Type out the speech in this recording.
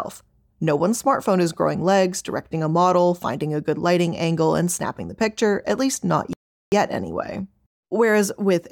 No one's smartphone is growing legs, directing a model, finding a good lighting angle, and snapping the picture, at least not yet anyway. Whereas with